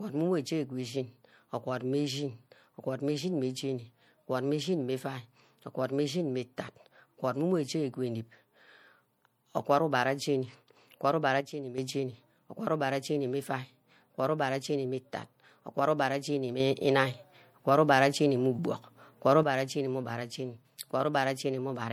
orgwad mmeh umugo zup mmeh jeni, ogward mmeh shin, orgwad mmeh shin meh jeni, ogward mmeh shin mmeh iuai, ogward mmeh shin mmeh itat, ogwad mmeh umugo jeni ge inip, ogward ubara jeni mmeh iuai, ogwad ubara jeni, ogwad ubara jeni meh ubuck, ogwad ubara jeni mmeh ubara jeni, ogwad mmeh ubara jeni mmeh ubara